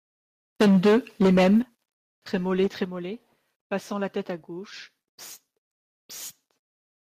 Scène deux Les mêmes, Trémollet Trémollet, passant la tête à gauche. — Psitt ! psitt…